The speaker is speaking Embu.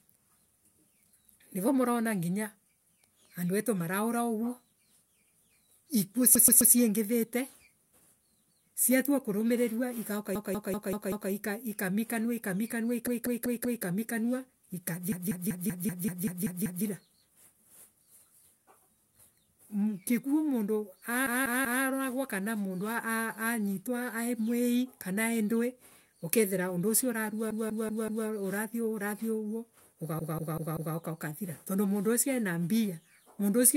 Nivo murona nginya andu etu maraura uguo ikuo ciengi viite ciatua kurumiririrwa igauka ikamikanua ikamikanua ikathira. Gikuo mundu auragwa kana anitwa e mwili kana aendwi ukiithira undu ucio urathie uguo ugauka ukathira. Tondu mundu ucio ena mbia mundu ucio